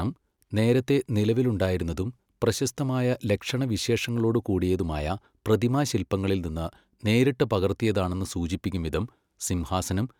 നേരത്തെ നിലവിലുണ്ടായിരുന്നതും പ്രശസ്തമായ ലക്ഷണവിശേഷങ്ങളോടുകൂടിയതുമായ പ്രതിമാശില്പങ്ങളിൽനിന്ന് നേരിട്ട് പകർത്തിയതാണെന്നു സൂചിപ്പിക്കുംവിധം, സിംഹാസനം